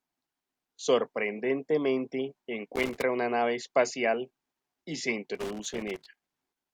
Sorprendentemente, encuentra una nave espacial y se introduce en ella.